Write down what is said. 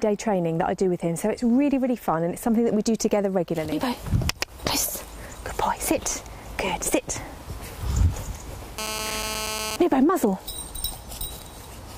training that I do with him. So it's really, really fun and it's something that we do together regularly. Nubo, close. Good boy, sit. Good, sit. Nubo, muzzle.